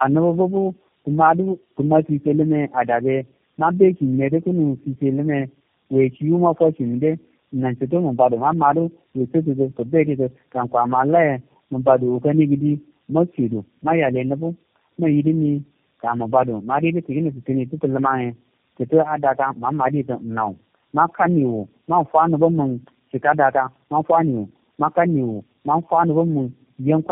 nibu bibu madu kima fiswe lima a dabe man be chimi nedu kini fwe lime we chiwu mang fwa chiminde nang chitumin badu mang made we swatitu ki be ditu ka kwama laiye min badu wakane kidi mang swedu mang yale nibu mang yidi mi ka mu badu mwan ridu tikini titimitu limange chita dakan mang maditu n nau, mang kau niwu mang fwa nibu min chita dakan mang fwa ma kau niwu mang fwa nibu min yan